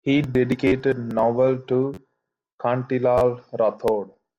He dedicated novel to Kantilal Rathod.